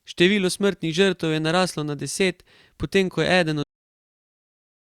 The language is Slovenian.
Število smrtnih žrtev je naraslo na deset, potem ko je eden